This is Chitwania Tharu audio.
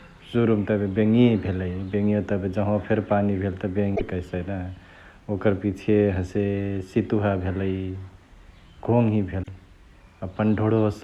सुरु म त एबे बेङिया भेलाई, बेङिया त एबे जहवा फेरी पानी भेले, बेङी करसई ना । वोकर पिछे हसे सितुहा भेलई, घोंघी अ पनढोंणवा